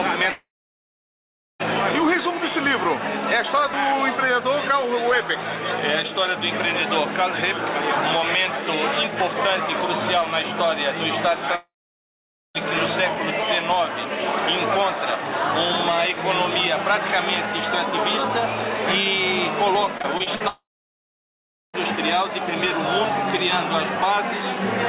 E o resumo desse livro? É a história do empreendedor Karl Repke. É a história do empreendedor Karl Repke, um momento importante e crucial na história do estado de Santa que no século XIX encontra uma economia praticamente extrativista e coloca o Estado industrial de primeiro mundo, criando as bases